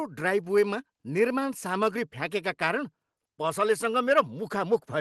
ड्राइभवेमा निर्माण सामग्री फ्याँकेका कारण पसलसँग मेरो मुखामुख